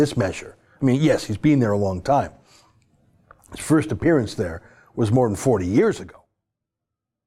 this measure. I mean, yes, he's been there a long time. His first appearance there was more than 40 years ago.